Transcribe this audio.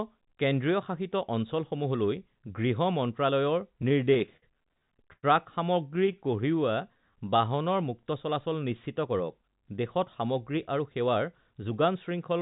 কেন্দ্ৰীয় শাসিত অঞ্চলসমূহলৈ গৃহ মন্ত্ৰালয়ৰ নিৰ্দেশঃ ট্ৰাক সামগ্ৰী কঢ়িওৱা বাহনৰ মুক্ত চলাচল নিশ্চিত কৰক, দেশত সামগ্ৰী আৰু সেৱাৰ যোগান শৃংখল